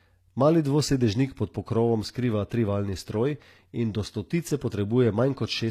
Mali dvosedežnik pod pokrovom skriva trivaljni stroj in do stotice potrebuje manj kot